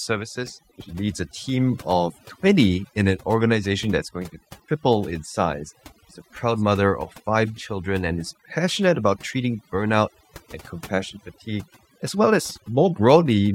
Services. She leads a team of 20 in an organization that's going to triple in size. She's a proud mother of five children and is passionate about treating burnout and compassion fatigue, as well as more broadly